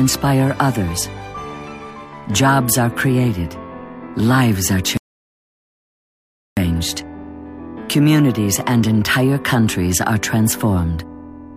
inspire others. Jobs are created, lives are changed. Communities and entire countries are transformed.